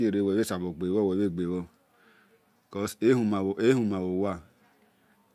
kpagbe egha son day wel bhe subor gbebhor wel bhe ghe bhor because ehuma bho wa